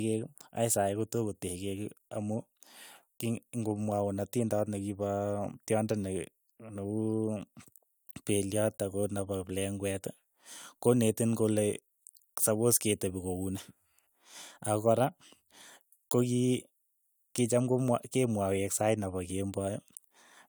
akoi sai kotokotekeki amu king'omwaun atindot nekipo tyondo ne uu peliot akot nepo kipleng'wet, konetin kole sapos ketepi kouni, akokora, koki kicham komwa kemwaywech sait nepo kemboi,